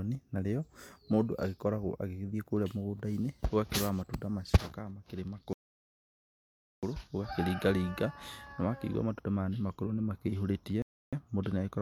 na rĩo mũndũ agĩkoragwo agĩgĩthiĩ kũrĩa mũgũnda-inĩ, ũgakĩrora matunda macio kana makĩrĩ makũrũ ũgakĩringaringa na wakĩigua matunda maya nĩ makũrũ nĩ makĩihũrĩtie, mũndũ nĩ agĩkoragwo